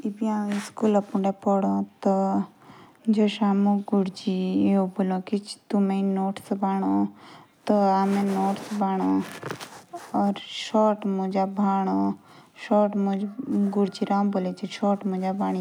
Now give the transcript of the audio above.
जश हामे स्कूल पुंदे पादु ए। तबी हमुक ग्रु जी बोलो कि तुम्हें नोट्स बड़ो। ते हमें बुरा नहीं लगता। पीआर शॉर्ट मुज बदु।